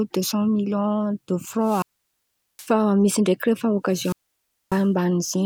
desan miliôn defran Fa misy ndraiky rehefa okazion amban̈nimban̈iny zen̈y